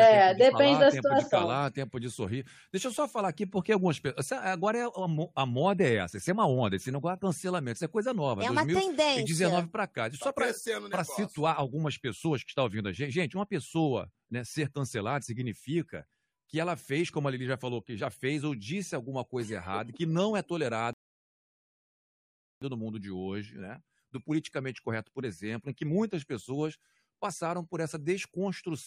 É, tempo de depende falar, da tempo situação. de calar, tempo de sorrir. Deixa eu só falar aqui, porque algumas pessoas. Agora é, a moda é essa, isso é uma onda, esse negócio é cancelamento, isso é coisa nova. É uma 2019 tendência. 19 para cá. Tá só para situar algumas pessoas que estão ouvindo a gente. Gente, uma pessoa né, ser cancelada significa que ela fez, como a Lili já falou, que já fez ou disse alguma coisa errada, que não é tolerado no mundo de hoje, né? Do politicamente correto, por exemplo, em que muitas pessoas passaram por essa desconstrução,